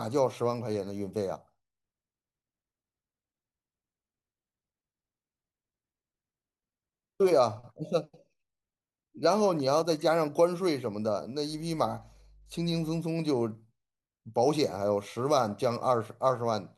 就要十万块钱的运费啊。对啊，然后你要再加上关税什么的，那一匹马轻轻松松就保险还有十万降二十二十万，